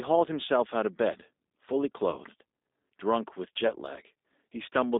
hauled himself out of bed, fully clothed. Drunk with jet lag, he stumbled